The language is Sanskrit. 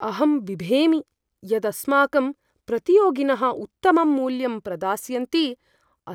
अहं बिभेमि यत् अस्माकं प्रतियोगिनः उत्तमं मूल्यं प्रदास्यन्ति,